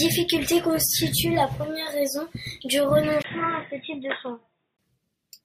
difficultés constituent la première raison du renoncement à ce type de soins.